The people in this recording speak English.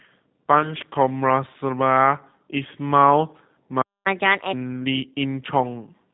Punch Coomaraswamy Ismail Marjan and Lien Ying Chow